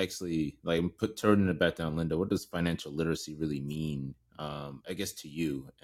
actually like put turning it back down, Linda? What does financial literacy really mean? Um, I guess to you,